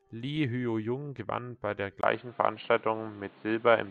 Lee Hyo-jung gewann bei der gleichen Veranstaltung mit Silber im